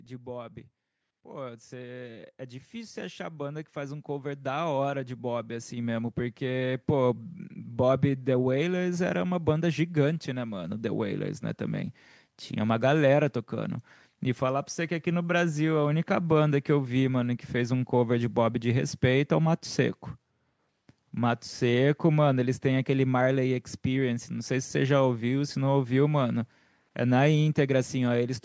de Bob. Pô, você, é difícil você achar banda que faz um cover da hora de Bob, assim mesmo, porque, pô, Bob The Wailers era uma banda gigante, né, mano, The Wailers, né, também. Tinha uma galera tocando. E falar pra você que aqui no Brasil, a única banda que eu vi, mano, que fez um cover de Bob de respeito é o Mato Seco. Mato Seco, mano, eles têm aquele Marley Experience. Não sei se você já ouviu, se não ouviu, mano. É na íntegra, assim, ó. Eles